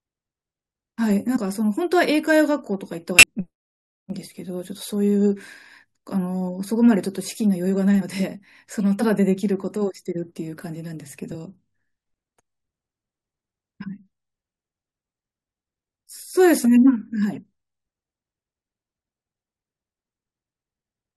はい、なか、その、本当は英会話学校とか行った方がいんですけど、ちょっとそういう、あの、そこまでちょっと資金の余裕がないので、その、ただでできることをしてるっていう感じなんですけど、はいそうですね、まあ、はい。